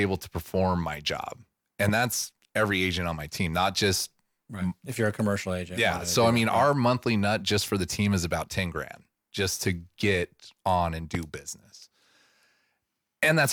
able to perform my job. And that's every agent on my team, not just. Right. If you're a commercial agent. Yeah. So, I mean, our monthly nut just for the team is about 10 grand just to get on and do business and that's